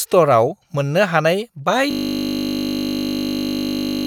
स्टरआव मोन्नो हानाय बायदि